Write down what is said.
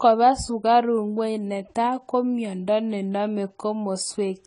kopaa sukaruk ngweny netai ko miondoo nenomee komaswek